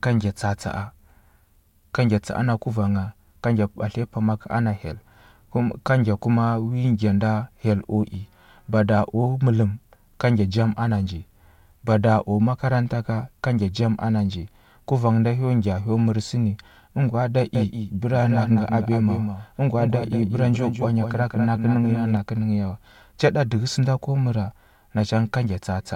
ka ngya tsa atsa a, ka ngya tsa a a kuvangha, ka ngya ɓatliya pama ka ana hyel. Ka ngya kuma wi ngya nda hyel u i. Bada u mələm ka ngya jam ana nji, bada u makaranta ka ka ngya jam ana nji. Kuvang nda hyo gya hyo mər sə ni, əngwa da i bəra nakə ga a biyama wa. Əngwa da i bəra njo ɓwanya kəra kə nakə nənghə ya nakə nənghə ya wa. Cha ɗa dəhə sənda ko məra, nacha ka ngya tsa atsa